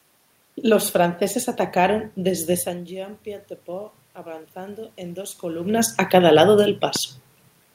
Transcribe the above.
Los franceses atacaron desde Saint-Jean-Pied-de-Port avanzando en dos columnas a cada lado del paso.